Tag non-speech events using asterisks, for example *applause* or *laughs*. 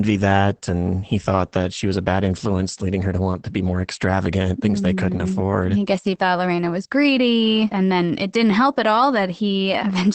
that. And he thought that she was a bad influence, leading her to want to be more extravagant, things mm-hmm. they couldn't mm-hmm. afford. I guess he thought Lorena was greedy. And then it didn't help at all that he *laughs* eventually